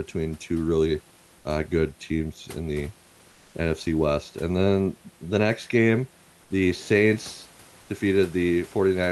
between two really uh, good teams in the NFC West. And then the next game, the Saints defeated the 49ers